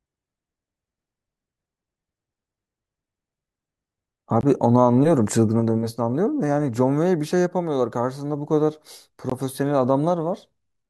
Abi onu anlıyorum. Çılgının dönmesini anlıyorum da yani John Wayne bir şey yapamıyorlar. Karşısında bu kadar profesyonel adamlar var